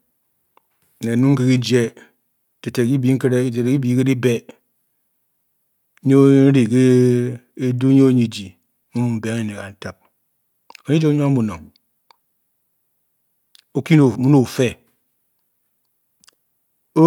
ne n ming ke dije te te kibii n kere, be i bii ke dyîbě nyi n-ri ke edu nyi onyi-jyi mu, m muu mbeng nen kantig. Onyi-ji o-nwang bunong, o-kyu ne, muu ne o-fe,